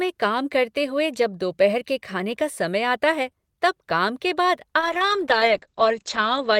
में काम करते हुए जब दोपहर के खाने का समय आता है, तब काम के बाद आरामदायक और छांव वाली